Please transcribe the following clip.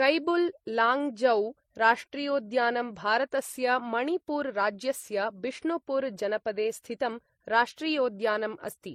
कैबुल् लाञ्जौ राष्ट्रियोद्यानं भारतस्य मणिपुर राज्यस्य बिष्णुपुर जनपदे स्थितं राष्ट्रियोद्यानम् अस्ति।